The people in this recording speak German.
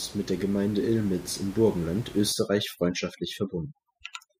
ist mit der Gemeinde Illmitz im Burgenland, Österreich freundschaftlich verbunden.